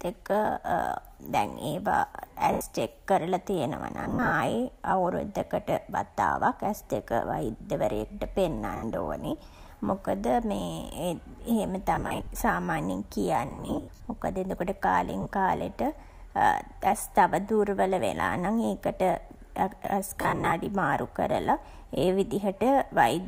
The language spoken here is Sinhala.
එක දැන් ඒවා ඇස් චෙක් කරලා තියනවා නම් ආයේ අවුරුද්දකට වතාවක් ඇස් දෙක වෛද්‍යවරයෙක්ට පෙන්නන්ඩ ඕනේ. මොකද මේ එහෙම තමයි සාමාන්‍යයෙන් කියන්නේ. මොකද එතකොට කාලෙන් කාලෙට ඇස් තව දුර්වල වෙලා නම් ඒකට ඇස් කණ්නාඩි මාරු කරලා ඒ විදිහට